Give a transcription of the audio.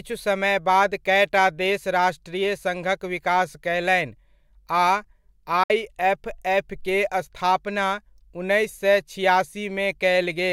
किछु समय बाद कएटा देश राष्ट्रीय सङ्घक विकास कयलनि, आ आइएफएफ के स्थापना उन्नैस सए छिआसीमे कयल